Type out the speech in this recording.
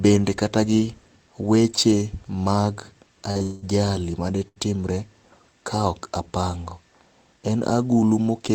bende kata gi weche mag ajali maditimre ka ok apango. En agulu moket